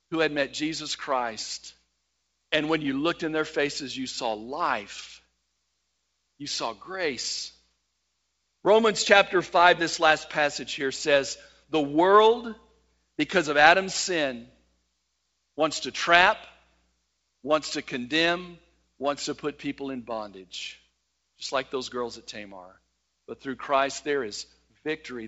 who had met Jesus Christ. And when you looked in their faces, you saw life, you saw grace. Romans chapter 5, this last passage here says, The world, because of Adam's sin, wants to trap, wants to condemn, wants to put people in bondage, just like those girls at Tamar. But through Christ, there is victory,